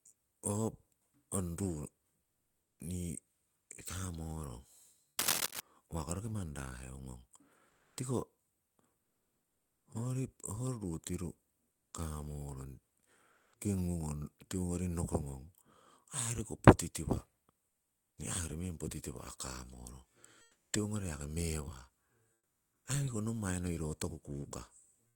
ho ong ruu nii kamorong uwako manni roki raa'heungong? Tiko hoyori ho ruu tiru kamorong kingungong, tiwogori nokongong ong aii hoyoriko poti tiwa' nii aii hoyoriko poti tiwa' kamorong, tiwongori yaki mewa. hoyoriko nommai noi ro toku kukah,